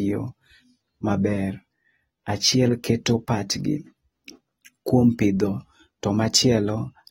maber. Achiel keto pachgi kuom pidho to machielo